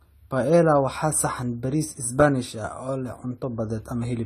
Paella waa saxan bariis Isbaanish ah oo leh cunto badeed ama hilib.